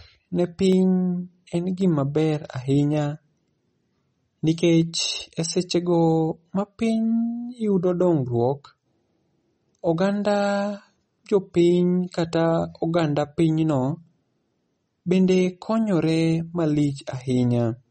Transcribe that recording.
ne piny en gima ber ahinya, nikech e seche go ma piny yudo dongruok, oganda jopiny kata oganda pinyno bende konyore malich ahinya.